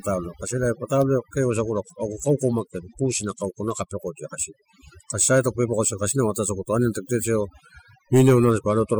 patalo eh la patalo eh kee wasagula. Kauko mageala pusi na kauko nalo kai pekodia kasi. Kasi sai tag pepekoiasagu kasi inau ataisaguto, aniani tagu totereo inau nalo pa aloatoro,